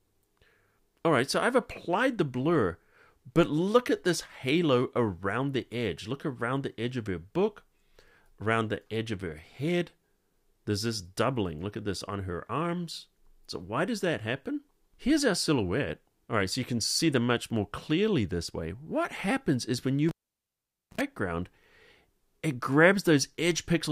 all right, so I've applied the blur, but look at this halo around the edge. Look around the edge of your book, around the edge of her head. There's this doubling. Look at this on her arms. So why does that happen? Here's our silhouette. All right, so you can see them much more clearly this way. What happens is when you background, it grabs those edge pixels